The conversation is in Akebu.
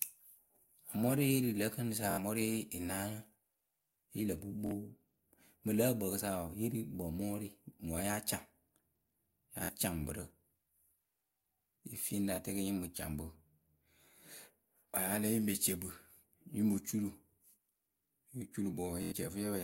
Amɔɔrʊ ye yée ri rǝ lǝ̌ gɨŋrǝ sa amɔɔrʊ ye yǝ naanɨ yɨ lǝ kpookpoo. Mǝŋ lǝ̌ ǝkpǝǝkǝ sa wɔɔ, yée ri rǝ kpǝǝmɔɔrʊɩ ŋwǝ wǝ́ yáa caŋ. Yáa caŋ kpǝ rǝ. Nɨ fe ŋ fieeni rǝ atɛɛkǝ nyɨ mǝ caŋ kpǝ; Wǝ́ a la lɛ nyǝ ŋ pe ce kpǝ nyǝ ŋ mɨ culu wǝ́ yo culu kpǝ wɔɔ, ci ǝ fɨ lǝ pǝ